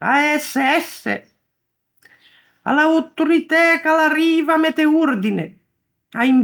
a-e SS, à l'autoritæ che a l'arriva à mette ordine, à